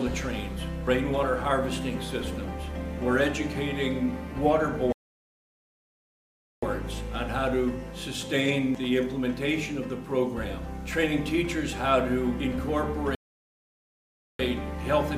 latrines, rainwater harvesting systems. We're educating water boards on how to sustain the implementation of the program, training teachers how to incorporate health and